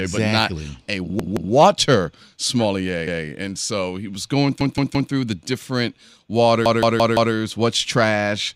exactly. but not a water sommelier. And so he was going through the different waters, what's trash,